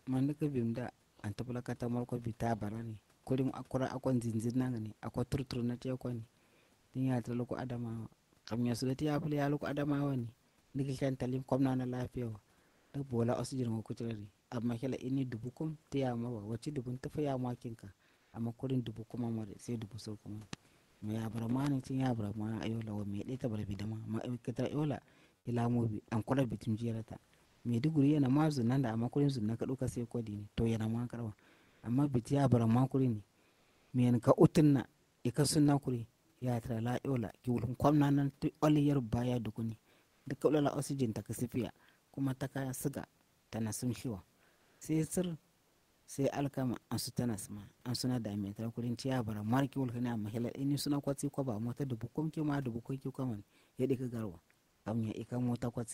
Mi ndiki vi mɗa an ndi pila kata mwar akwa vir ti ta barari, kulin kurari akwa nzinzina na ngini, akwa thrtur kur ti yakwani, ya pila ya lukwa adamawa, sunati ya pila ya lukwa adamawa ni, nɗiki thentali apir nkwarmana lafiya wa, nɗi vok oxygen akwa kucirari amma hyel aɗini dubu kuma tiya mwarwa, waci dubu tufu ya mwa ki ka'a amma kulini dubu kume a mwarwa sai dubu sur kumari, miya bara mwani taya bare mwa a yola miwa veɗi ti ya kwa bara mwar a mubi an kura viti mjiryaru ata, maiduguri yara mwari mzirna a nɗa, amma kulini mzirnan ƙi ɗuwa kasi akwa dini, yana mwa kriwa, amma viti ya bara mwa kulini ni yanka wutirna, yaka surna kuri ya tira la yola, ƙi wulli nkwar mana, nɗi kibalari oxygen tak sifiya, kuma taka siga tana sim mthiwa sai tsir, sai alkara an sunati tana sirna, an suna damitira kulini tiya bara mwarni ki wulhini, amma hyel a ɗini kwaba moto dubu kuma ki mwari dubu kuma ki kawa, yaɗi kikkarwa, kara nya yaka mutu a kwa